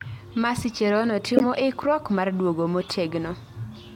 Mercy Cherono timo ikruok mar duogo motegno